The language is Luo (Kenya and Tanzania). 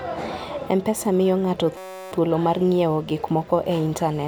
M-Pesa miyo ng'ato thuolo mar ng'iewo gik moko e intanet.